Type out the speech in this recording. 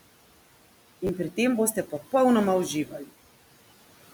In pri tem boste popolnoma uživali!